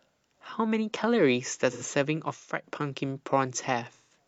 How Many Calories Does Serving of Fried Pumpkin Prawns Have